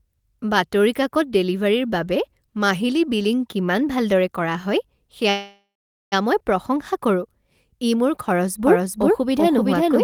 বাতৰি কাকত ডেলিভাৰীৰ বাবে মাহিলী বিলিং কিমান ভালদৰে কৰা হয় সেয়া মই প্ৰশংসা কৰোঁ। ই মোৰ খৰচবোৰ অসুবিধা নোহোৱাকৈ পৰিচালনা কৰে